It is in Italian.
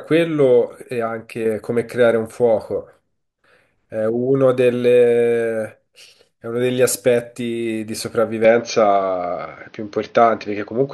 quello è anche come creare un fuoco. È uno delle- è uno degli aspetti di sopravvivenza più importanti, perché comunque